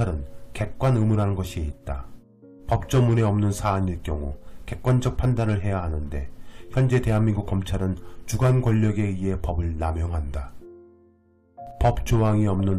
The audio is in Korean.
객관 의무라는 것이 있다. 법조문에 없는 사안일 경우 객관적 판단을 해야 하는데 현재 대한민국 검찰은 주관 권력에 의해 법을 남용한다. 법 조항이 없는